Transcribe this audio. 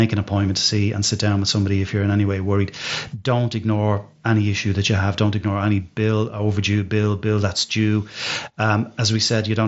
make an appointment to see and sit down with somebody if you're in any way worried. Don't ignore any issue that you have. Don't ignore any bill, overdue bill, bill that's due. Um, as we said, you don't